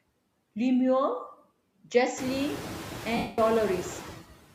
Lemuel Jaslene and Doloris